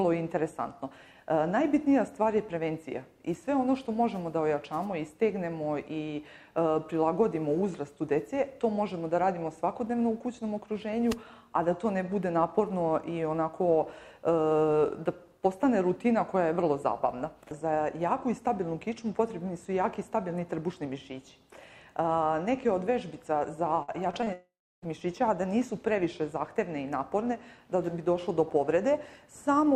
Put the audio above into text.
interesantno. Najbitnija stvar je prevencija i sve ono što možemo da ojačamo i stegnemo i prilagodimo uzrastu dece, to možemo da radimo svakodnevno u kućnom okruženju, a da to ne bude naporno i onako da postane rutina koja je vrlo zabavna. Za jaku i stabilnu kičmu potrebni su jaki i stabilni trbušni mišići neke od vežbica za jačanje mišića, a da nisu previše zahtevne i naporne, da bi došlo do povrede, samo